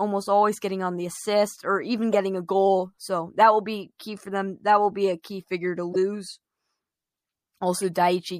almost always getting on the assist or even getting a goal. So that will be key for them. That will be a key figure to lose. Also, Daichi